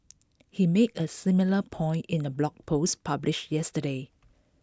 he made A similar point in A blog post published yesterday